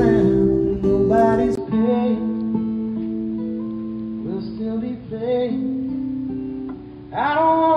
be played. I don't